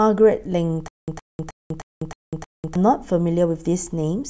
Margaret Leng Are not familiar with These Names